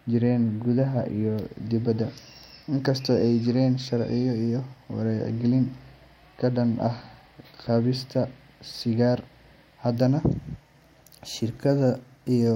jireen gudaha iyo dibada, in kasto aay jireen sharciyo iyo wacyi galin kadan ah qaadista sigaar hadana shirkada iyo